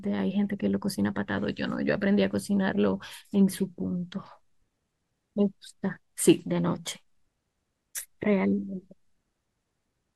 Hay gente que lo cocina patado. Yo no, yo aprendí a cocinarlo en su punto. Me gusta. Sí, de noche. Real.